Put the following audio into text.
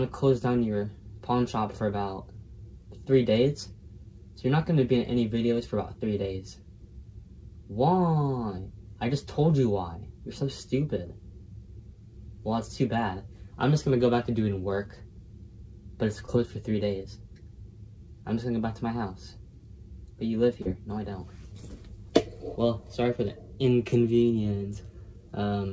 to close down your pawn shop for about three days. So you're not going to be in any videos for about three days. Why? I just told you why. You're so stupid. Well, that's too bad. I'm just going to go back to doing work, but it's closed for three days. I'm just going to go back to my house. But you live here. No, I don't. Well, sorry for the inconvenience. Um,